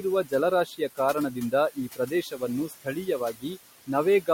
ಜಲರಾಶಿಯ ಕಾರಣದಿಂದ ಈ ಪ್ರದೇಶವನ್ನು ಸ್ಥಳೀಯವಾಗಿ ನವೇಗಾಂವ್